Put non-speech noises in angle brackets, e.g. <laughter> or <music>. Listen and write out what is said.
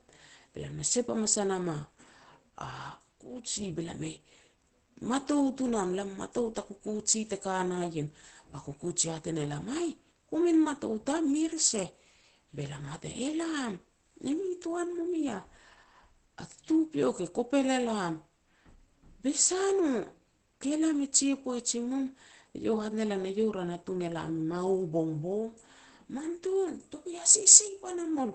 na sep hamas e nam a-a kukuji be lam e mataut u nam. Lam i mataut a kukuji te ka na ien ba kukuji e hat e ne lam, "Aih, kumin mataut am, mi re seh", be lam e hat e nam, "E lam", "Emi tuhan mum i yah", "A tutupiok e kop el e lam", <noise> "Be sa no", "Ke lam e jia poij i mum, iau hat ne lan eiau ra natung e lam mahu bongbong", "Man tun, topei haseisei pana mul."